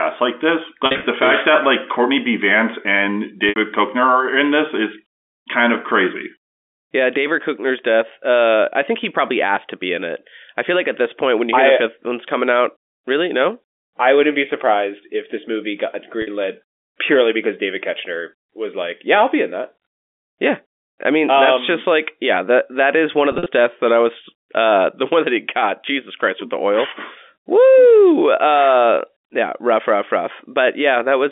cast like this? Like the fact that like Courtney B. Vance and David Koechner are in this is kind of crazy. Yeah, David Koechner's death. Uh, I think he probably asked to be in it. I feel like at this point, when you hear I, the fifth one's coming out, really no. I wouldn't be surprised if this movie got greenlit purely because David Koechner was like, "Yeah, I'll be in that." Yeah, I mean, that's um, just like yeah, that that is one of those deaths that I was uh the one that he got. Jesus Christ with the oil. Woo! Uh yeah, rough, rough, rough. But yeah, that was